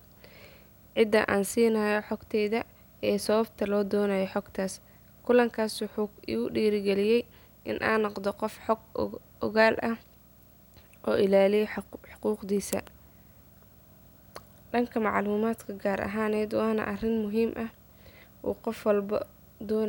cidaa an sinayo hogteyda iyo sawabta lodonayo hogta, kulankas wuxu igu diragaliyey in aan nogdo gof hoog ogaal ah, oo ilaliya hugugdisa, dadka maclumadka gaar ahaned wana ariin muxiim ah uu gofwalbo dobayo